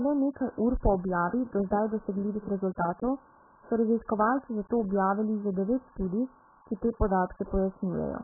Le nekaj ur po objavi do zdaj dosegljivih rezultatov so raziskovalci zato objavili že devet študij, ki te podatke pojasnjujejo.